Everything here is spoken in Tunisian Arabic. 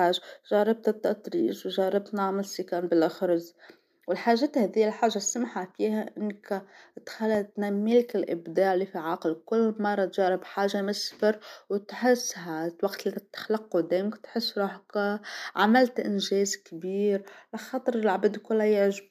حاجة جربت التطريش وجربت نعمل سيقان بالأخرز والحاجات تهذي الحاجة السمحة فيها أنك تخليها تنميلك الإبداع اللي في عقلك كل مرة تجرب حاجة مش سر وتحسها الوقت اللي كتخلق قدامك تحس روحك عملت إنجاز كبير خاطر العباد كلها